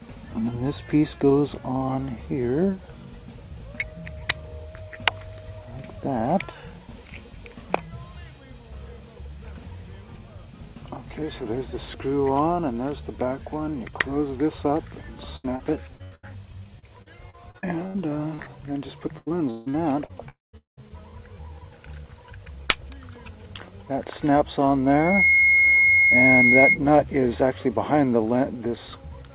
And then this piece goes on here. Like that. Okay, so there's the screw on and there's the back one. You close this up and snap it. And uh, then just put the lens on that. That snaps on there. And that nut is actually behind the this